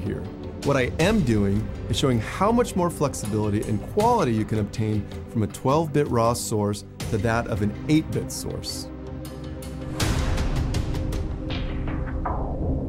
here. What I am doing is showing how much more flexibility and quality you can obtain from a 12-bit RAW source to that of an 8-bit source.